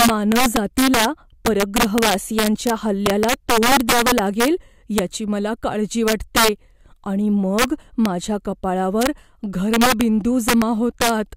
मानवजातीला परग्रहवासियांच्या हल्ल्याला तोंड द्यावं लागेल याची मला काळजी वाटते आणि मग माझ्या कपाळावर घर्मबिंदू जमा होतात.